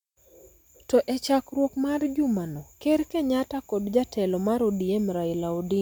To e chakruok mar juma no, Ker Kenyatta kod jatelo mar ODM Raila Odinga